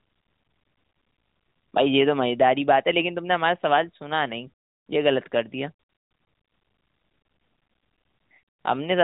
भाई ये तो मजेदारी बात है लेकिन तुमने हमारा सवाल सुना नहीं ये गलत कर दिया हमने